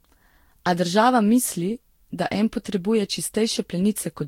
A država misli, da en potrebuje čistejše plenice kot